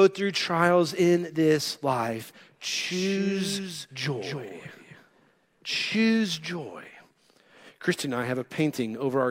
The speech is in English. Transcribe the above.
through trials in this life, choose joy. Choose joy. Christy and I have a painting over our